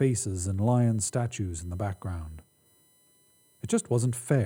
faces and lion statues in the background. It just wasn't fair.